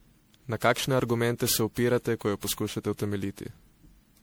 Na kakšne argumente se opirate, ko jo poskušate utemeljiti?